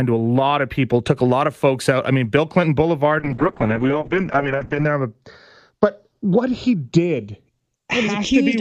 to a lot of people. Took a lot of folks out. I mean, Bill Clinton Boulevard in Brooklyn. Have we all been? I mean, I've been there. A, but what he did has to be